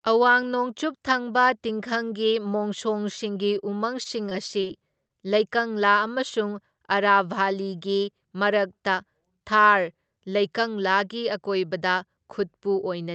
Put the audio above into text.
ꯑꯋꯥꯡ ꯅꯣꯡꯆꯨꯞ ꯊꯪꯕ ꯇꯤꯡꯈꯪꯒꯤ ꯃꯣꯡꯁꯣꯡꯁꯤꯡꯒꯤ ꯎꯃꯪꯁꯤꯡ ꯑꯁꯤ ꯂꯩꯀꯪꯂꯥ ꯑꯃꯁꯨꯡ ꯑꯔꯥꯚꯥꯂꯤꯒꯤ ꯃꯔꯛꯇ ꯊꯥꯔ ꯂꯩꯀꯪꯂꯥꯒꯤ ꯑꯀꯣꯏꯕꯗ ꯈꯨꯠꯄꯨ ꯑꯣꯏꯅ